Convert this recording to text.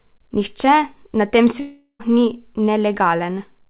Nihče na tem ni nelegalen!